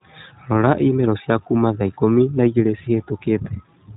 Rora i-mīrū cia kuuma thaa ikũmi na igĩrĩ cihĩtũkite